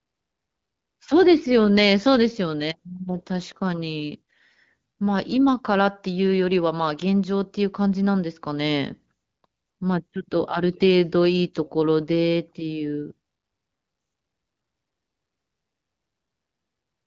そうですよね。そうですよね。確かに。まあ今からっていうよりはまあ現状っていう感じなんですかね。まあちょっとある程度いいところでっていう。